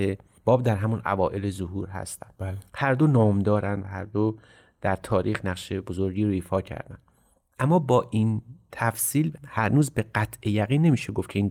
باب در همون اوائل ظهور هستند بله. هر دو نام دارن و هر دو در تاریخ نقش بزرگی رو ایفا کردن اما با این تفصیل هنوز به قطع یقین نمیشه گفت که این